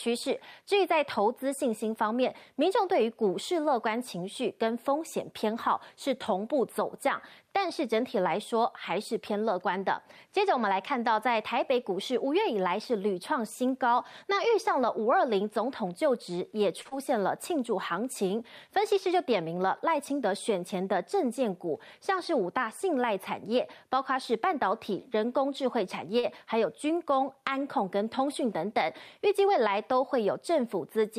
趋势。至于在投资信心方面，民众对于股市乐观情绪跟风险偏好是同步走降，但是整体来说还是偏乐观的。接着我们来看到，在台北股市五月以来是屡创新高，那遇上了五二零总统就职，也出现了庆祝行情。分析师就点名了赖清德选前的证券股，像是五大信赖产业，包括是半导体、人工智慧。产业还有军工、安控跟通讯等等，预计未来都会有政府资金